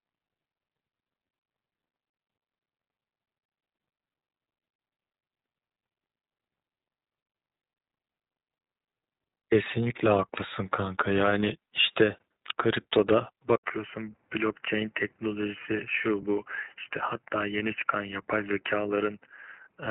Kesinlikle haklısın kanka. Yani işte kriptoda bakıyorsun blockchain teknolojisi şu bu işte hatta yeni çıkan yapay zekaların e,